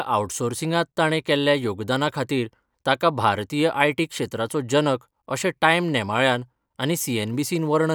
आउटसोर्सिंगांत ताणें केल्ल्या योगदाना खातीर ताका 'भारतीय आयटी क्षेत्राचो जनक' अशें टायम नेमाळ्यान आनी सीएनबीसीन वर्णन